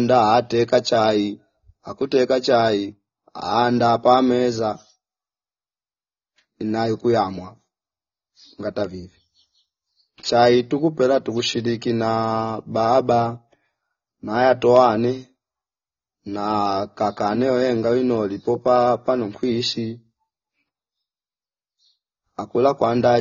kwanda ate kachai akute kachai anda pa meza nayo kuyama ngata vivi chai tukupela tuku shiriki na baba mayatoa ani na kakane weenga uwini noli popa pano kwi ishi akwela kwanda